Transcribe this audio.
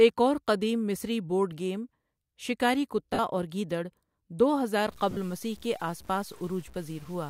ایک اور قدیم مصری بورڈ گیم، شکاری کتا اور گیدڑ، ، دو ہزار قبل مسیح کے آس پاس عروج پذیر ہوا۔